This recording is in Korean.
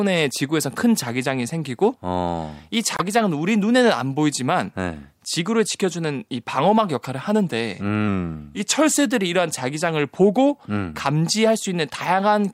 덕분에 지구에선 큰 자기장이 생기고 어. 이 자기장은 우리 눈에는 안 보이지만 네. 지구를 지켜주는 이 방어막 역할을 하는데 음. 이 철새들이 이러한 자기장을 보고 음. 감지할 수 있는 다양한